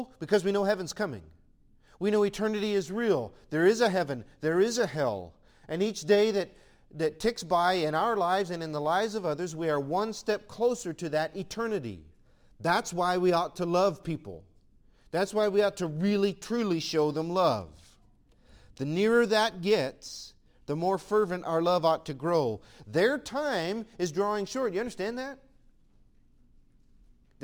Because we know heaven's coming. We know eternity is real. There is a heaven, there is a hell. And each day that that ticks by in our lives and in the lives of others, we are one step closer to that eternity. That's why we ought to love people. That's why we ought to really, truly show them love. The nearer that gets, the more fervent our love ought to grow. Their time is drawing short. You understand that?